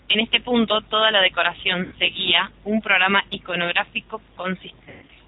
En este punto, toda la decoración seguía un programa iconográfico consistente.